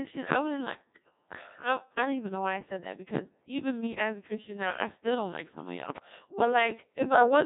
Christian, I wouldn't like I, I don't even know why I said that because even me as a Christian now, I still don't like some of y'all. But like, if I wasn't